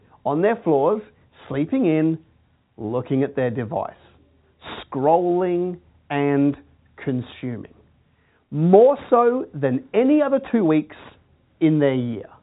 on their floors, sleeping in, looking at their device, scrolling and consuming. More so than any other two weeks in their year.